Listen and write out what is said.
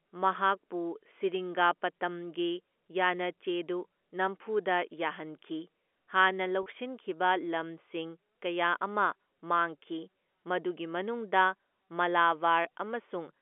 ꯃꯍꯥꯛꯄꯨ ꯁꯦꯔꯤꯡꯒꯥꯄꯇꯝꯒꯤ ꯌꯥꯅꯆꯦꯗꯨ ꯅꯝꯐꯨꯗ ꯌꯥꯍꯟꯈꯤ, ꯍꯥꯟꯅ ꯂꯧꯁꯤꯟꯈꯤꯕ ꯂꯝꯁꯤꯡ ꯀꯌꯥ ꯑꯃ ꯃꯥꯡꯈꯤ, ꯃꯗꯨꯒꯤ ꯃꯅꯨꯡꯗ ꯃꯥꯂꯥꯕꯥꯔ ꯑꯃꯁꯨꯡ